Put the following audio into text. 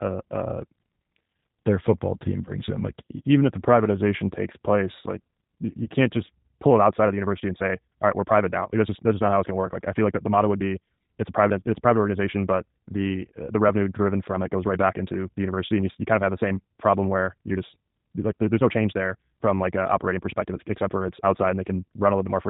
a, a their football team brings in? Like even if the privatization takes place, like you can't just pull it outside of the university and say, "All right, we're private now." Like that's just that's just not how it's going to work. Like I feel like the, the motto would be, it's a private it's a private organization, but the uh, the revenue driven from it goes right back into the university, and you you kind of have the same problem where you're just like there, there's no change there from like a operating perspective, except for it's outside and they can run a little bit more freely,